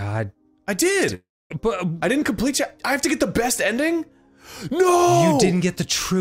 God I did. But, but I didn't complete. I have to get the best ending. No! You didn't get the true